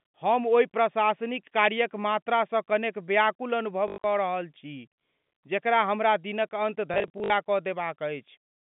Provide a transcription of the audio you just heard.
हम ओहि प्रशासनिक कार्यक मात्रासँ कनेक व्याकुल अनुभव कऽ रहल छी जेकरा हमरा दिनक अन्त धरि पूरा कऽ देबाक अछि।